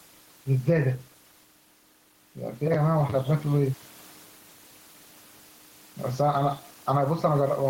ازاي ده يعني في يا جماعه واحنا بناكله ايه بس انا انا انا بص انا جر...